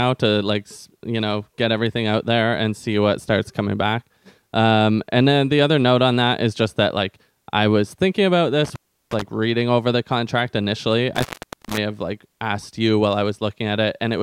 to like you know get everything out there and see what starts coming back um, and then the other note on that is just that like i was thinking about this like reading over the contract initially may have like asked you while i was looking at it and it